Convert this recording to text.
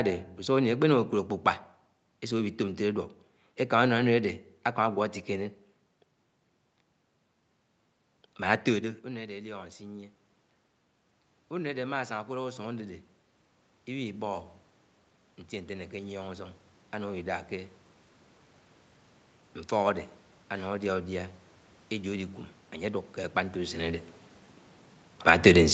àdé úsúk ini èkpenúng èkúd àkpùjpa èsúk éwi itúp ntélé édúou ékámá, énám úñen adé àkámá àgúọ atiké éñen. Man àtòdé ùnén adé aliongo ánsiñýie. ùñen adé àmá sánga, kú-ùtọk ùsúng adé‘iwi ibọhọ ñtíe nté ánéƙe ányíong ùsúng, anung awi ìdá ke mfọa adé ánung ádía ùdía ejo àlikúm anye aduk ke akpante-ùsén adé mán atódé